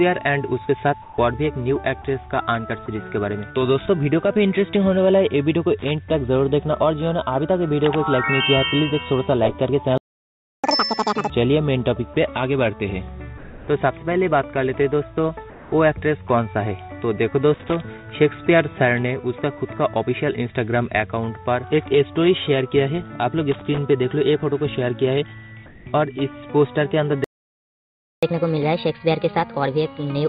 and उसके साथ और भी एक न्यू एक्ट्रेस का आंकर सीरीज के बारे में तो दोस्तों वीडियो काफ़ी इंटरेस्टिंग होने वाला है ये वीडियो को एंड तक जरूर देखना और जिन्होंने अभी तक वीडियो को एक लाइक नहीं किया है प्लीज़ एक छोटा सा लाइक करके चैनल को भी सब्सक्राइब करके रखना तो चलिए मेन टॉपिक पे आगे बढ़ते है तो सबसे पहले बात कर लेते हैं दोस्तों वो एक्ट्रेस कौन सा है तो देखो दोस्तों शेक्सपियर सर ने उसका खुद का ऑफिशियल इंस्टाग्राम अकाउंट पर एक स्टोरी शेयर किया है आप लोग स्क्रीन पे देख लो ये फोटो को शेयर किया है और इस पोस्टर के अंदर देखने को मिल रहा है शेक्सपियर के साथ और भी एक न्यू